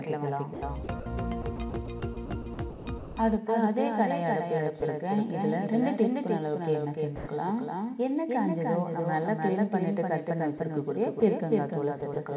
பிளேட்டில் மாற்றிக்கலாம் அடுத்து அதே கடாய் அடுப்பில் வச்சுருக்கேன் இதில் ரெண்டு டீஸ்பூன் அளவுக்கு எண்ணெய் சேர்த்துக்கலாம் எண்ணெய் காஞ்சதோ நம்ம நல்லா க்ளீன் பண்ணிவிட்டு கட் பண்ணி வச்சுருக்கக்கூடிய பீர்க்கங்காய் தூளை சேர்த்துக்கலாம்